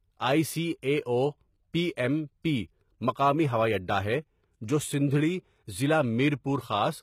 I C A O O P M P مقامی ہوائی اڈا ہے جو سندھڑی، ضلع میرپور خاص،